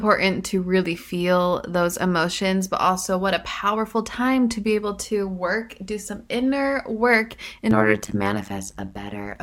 important to really feel those emotions, but also what a powerful time to be able to work, do some inner work in order to manifest a better, a